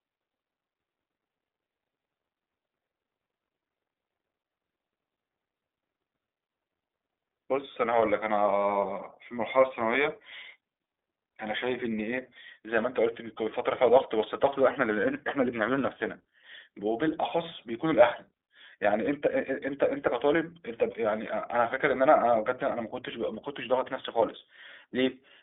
بص انا هقول لك انا في المرحله الثانويه انا شايف ان ايه زي ما انت قلت بيكون فتره فيها ضغط بس الضغط ده احنا اللي احنا اللي بنعمله لنفسنا وبالاخص بيكونوا الاهل يعني انت انت انت كطالب انت ب- يعني انا فاكر ان انا انا بجد انا ما كنتش ما كنتش ضاغط نفسي خالص ليه